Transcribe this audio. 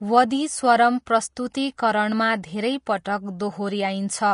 वदी स्वरम् प्रस्तुतीकरणमा धेरै पटक दोहोऱ्याइन्छ।